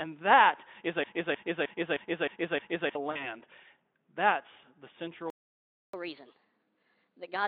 And that is a land. That's the central reason that God